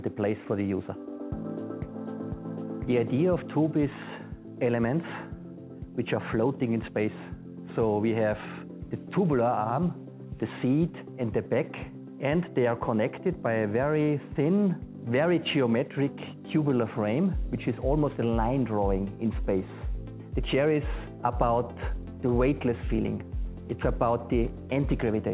the place for the user. The idea of Toob is elements which are floating in space. So we have the tubular arm, the seat and the back, and they are connected by a very thin, very geometric tubular frame, which is almost a line drawing in space. The chair is about the weightless feeling. It's about the anti-gravitation.